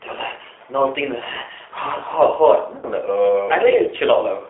they were like melting like hot hot hot then I'm like err okay chill out lah